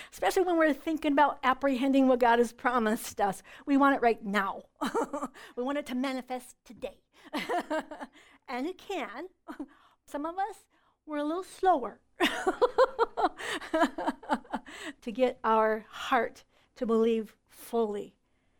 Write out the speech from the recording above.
especially when we're thinking about apprehending what God has promised us. We want it right now, we want it to manifest today. and it can. Some of us, we're a little slower to get our heart to believe fully